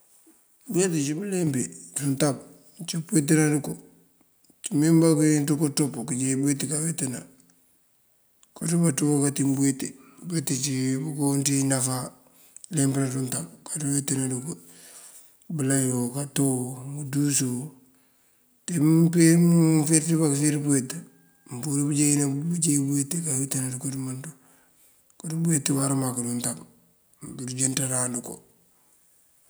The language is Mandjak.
Búweeti cum uleemp ţí untab cíwun pëweetëna ţënko. Mënwín bá këwín ţënko ţop kënjeej bëweti këweetëna konţ wí bantuwoŋ katim búweeti. Búweeti ací koo inţíj wí náfá kaleempëna ţí untab, kadu weetëna dukoo bëlayo, katoo, undusoo. Ţí mëfeţëbá këfíir búweeti, mëmpurir pëjej búweeti kaweetna ţënko ţëmënţandana ţun. Konţ búweeti awará mak ţí untab këru jënţanan ţënko.